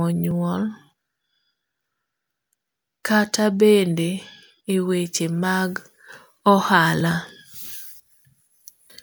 nyuol. Kata bende e weche mag ohala.